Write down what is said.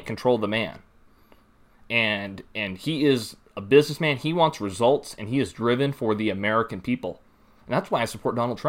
control the man and and he is a businessman he wants results and he is driven for the american people and that's why i support donald